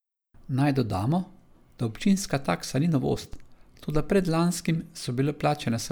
Naj dodamo, da občinska taksa ni novost, toda predlanskim so bile plačane